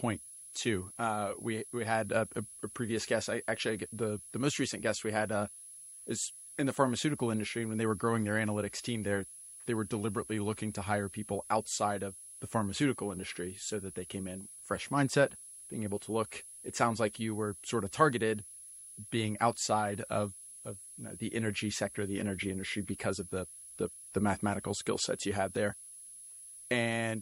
point too uh, we we had a, a, previous guest i actually the the most recent guest we had uh, is in the pharmaceutical industry when they were growing their analytics team there they were deliberately looking to hire people outside of the pharmaceutical industry so that they came in fresh mindset, being able to look. It sounds like you were sort of targeted being outside of of you know, the energy sector, the energy industry, because of the the, the mathematical skill sets you had there. And